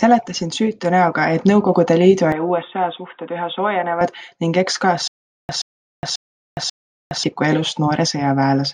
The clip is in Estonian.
Seletasin süütu näoga, et N Liidu ja USA suhted üha soojenevad ning eks kaassõduritel tipp-poliitiku elust noore sõjaväelasena.